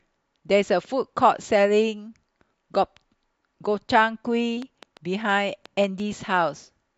There IS A Food Court Selling Gob Gobchang Gui behind Andy's House